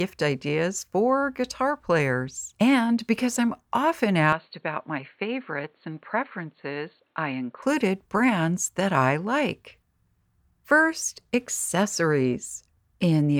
gift ideas for guitar players. And because I'm often asked about my favorites and preferences, I included brands that I like. First, accessories. In the